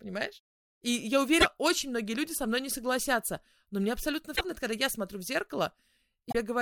понимаешь? И я уверена, очень многие люди со мной не согласятся. Но мне абсолютно главное, это когда я смотрю в зеркало, и говорю,